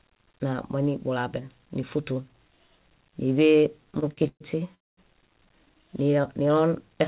namoinibulaben, nífutu, níḃe mukiśi nilon